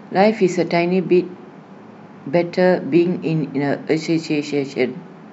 life is A tiny bit better being in in A